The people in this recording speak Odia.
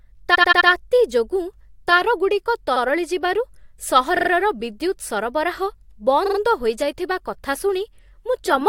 ତାତି ଯୋଗୁଁ ତାରଗୁଡ଼ିକ ତରଳି ଯିବାରୁ ସହରର ବିଦ୍ୟୁତ ସରବରାହ ବନ୍ଦ ହୋଇଯାଇଥିବା କଥା ଶୁଣି ମୁଁ